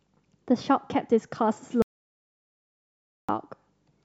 the shop kept its costs low bulk